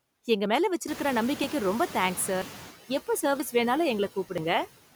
எங்க மேல வச்சிருக்கற நம்பிக்கைக்கு ரொம்ப தேங்க்ஸ், சார். எப்ப சர்வீஸ் வேணும்னாலும் எங்களை கூப்பிடுங்க.